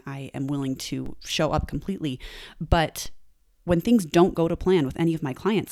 I am willing to show up completely. But when things don't go to plan with any of my clients,